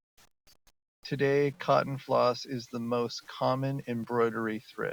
Today cotton floss is the most common embroidery thread.